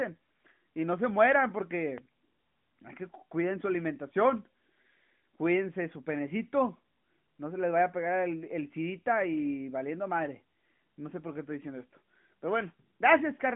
Y no se mueran porque hay que cuiden su alimentación. Cuídense su penecito. No se les vaya a pegar el, el y valiendo madre. No sé por qué estoy diciendo esto. Pero bueno, gracias,